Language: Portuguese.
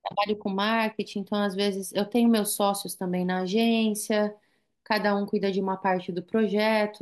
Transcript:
Trabalho com marketing, então às vezes eu tenho meus sócios também na agência, cada um cuida de uma parte do projeto,